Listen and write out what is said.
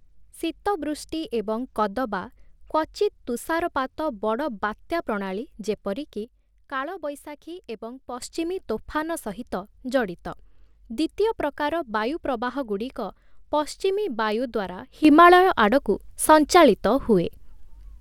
ଶୀତବୃଷ୍ଟି ଏବଂ କଦବା କ୍ଵଚିତ୍ ତୁଷାରପାତ ବଡ଼ ବାତ୍ୟା ପ୍ରଣାଳୀ ଯେପରିକି, 'କାଳ ବେଶାଖୀ' ଏବଂ 'ପଶ୍ଚିମୀ ତୋଫାନ' ସହିତ ଜଡ଼ିତ । ଦ୍ଵିତୀୟ ପ୍ରକାର ବାୟୁ ପ୍ରବାହଗୁଡ଼ିକ ପଶ୍ଚିମୀ ବାୟୁ ଦ୍ଵାରା ହିମାଳୟ ଆଡ଼କୁ ସଞ୍ଚାଳିତ ହୁଏ ।